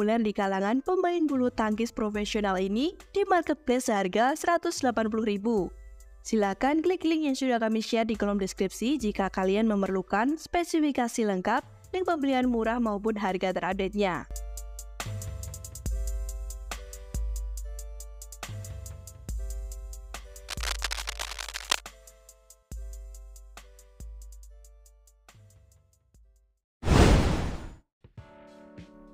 di kalangan pemain bulu tangkis profesional ini di marketplace seharga Rp180.000. Silakan klik link yang sudah kami share di kolom deskripsi jika kalian memerlukan spesifikasi lengkap, link pembelian murah maupun harga terupdate-nya.